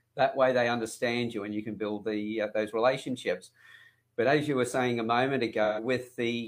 That way, they understand you, and you can build the uh, those relationships. But as you were saying a moment ago, with the